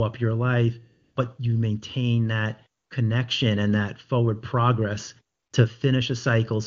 up your life, but you maintain that connection and that forward progress to finish a cycle